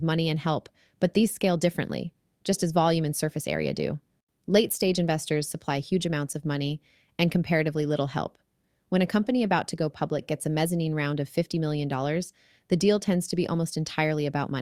money and help, but these scale differently, just as volume and surface area do. Late stage investors supply huge amounts of money and comparatively little help. When a company about to go public gets a mezzanine round of $50 million, the deal tends to be almost entirely about